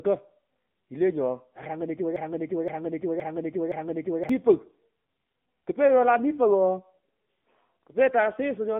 soko ilenyi ooh ngarangan nachu wechara mi ragh tamipogh ooh keetoy asis nyole